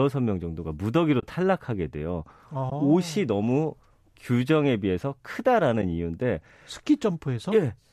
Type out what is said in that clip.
대여섯 명 정도가 무더기로 탈락하게 돼요. 어. 옷이 너무 규정에 비해서 크다라는 이유인데 스키 점프에서 예.